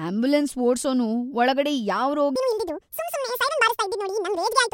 Ambulance ಓಡ್ಸೋನು ಒಳಗಡೆ ಯಾವ್‌ ರೋಗಿನೂ ಇಲ್ದಿದ್ರೂ ಸುಮ್ಸುಮ್ನೇ ಸೈರನ್‌ ಬಾರಿಸ್ತಾ ಇದ್ದಿದ್ನೋಡಿ ನಂಗ್ ರೇಜ್ಗೆ ಆಯ್ತು.